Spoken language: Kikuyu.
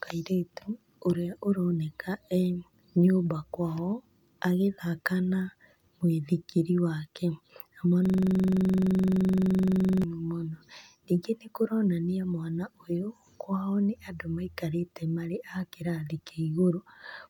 kairetu, ũrĩa ũroneka e nyũmba kwao, agĩthaka na mũithikiri wake. Mwana mũno, ningĩ nĩkũronania mwana ũyũ, kwao nĩ andũ maikarĩte arĩ kĩrathi gĩa igũrũ